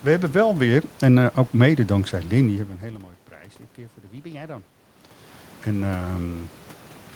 we hebben wel weer, en eh, ook mede dankzij Lindy, hebben we een hele mooie prijs. Dit keer voor de Wie ben jij dan? En um, we